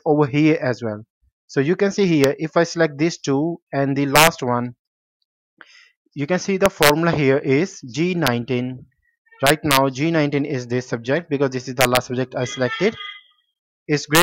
over here as well so you can see here if i select these two and the last one you can see the formula here is g19 right now g19 is this subject because this is the last subject i selected is greater